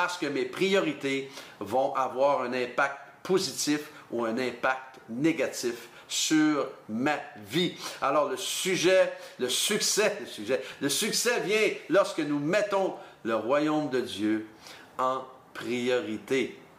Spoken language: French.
parce que mes priorités vont avoir un impact positif ou un impact négatif sur ma vie. Alors le sujet, le succès, le sujet, le succès vient lorsque nous mettons le royaume de Dieu en priorité.